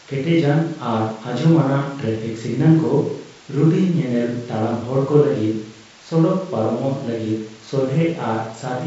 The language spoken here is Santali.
ᱠᱮᱴᱮᱡᱟᱱ ᱟᱨ ᱟᱸᱡᱚᱢᱟᱱᱟᱜ ᱴᱨᱟᱯᱷᱤᱠ ᱥᱤᱜᱱᱟᱹᱞ ᱠᱚ ᱨᱩᱫᱤ ᱧᱮᱱᱮᱞ ᱛᱟᱲᱟᱢ ᱦᱚᱲ ᱠᱚ ᱞᱟᱹᱜᱤᱫ ᱥᱚᱲᱚᱠ ᱯᱟᱨᱚᱢᱚᱜ ᱞᱟᱹᱜᱤᱫ ᱥᱚᱞᱦᱮ ᱟᱨ ᱥᱟᱫᱷᱤᱱᱮ